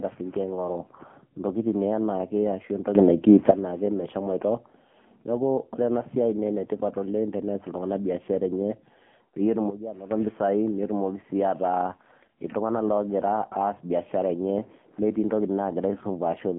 sininje aingoru intokitin naa ashu nai keep meshomoito , niaku wore enasiai naa enetipat oleng teneas iltunganak biashara enye peyie etumoki anoto impisai netumoki sii ataa iltunganak ogira aas biashara enye metii intokitin nagira aisumbua ashu